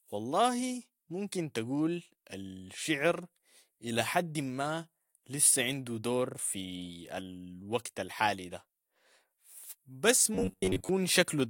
والله ممكن تقول الشعر الى حد ما لسة عندو دور في الوكت الحالي ده، بس ممكن يكون شكلو